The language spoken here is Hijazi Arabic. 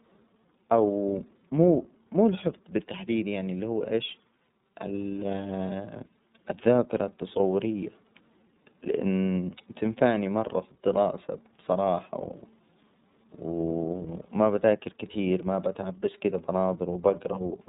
أو مو- مو الحفظ بالتحديد، يعني اللي هو إيش؟ ال الذاكرة التصورية؟ لأن تنفعني مرة في الدراسة بصراحة، وما بذاكر كثير. ما بتعب بس كدا بناظر وبقرأ